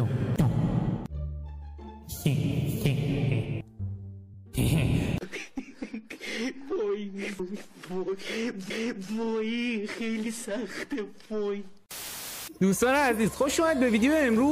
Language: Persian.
وای وای خیلی سخته وای دوستان عزیز خوش اومد به ویدیو امروز